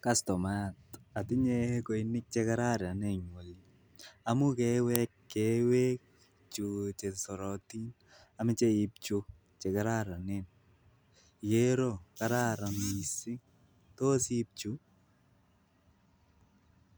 kastomayat inyee Kochi nekararan ako ameche iib Chu kororonen ak tinye alyet nekararan kokeib chu